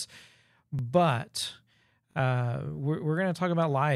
but. Uh, we're, we're going to talk about life.